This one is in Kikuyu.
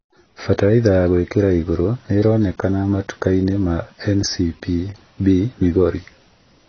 Bataraitha ya gũĩkĩra igũrũ nĩĩroneka matuka-inĩ ma NCPB Migori